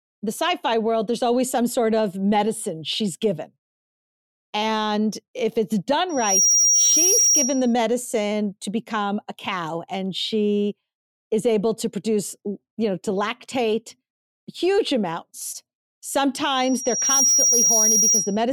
the sci fi world, there's always some sort of medicine she's given. And if it's done right, she's given the medicine to become a cow and she is able to produce, you know, to lactate huge amounts. Sometimes they're constantly horny because the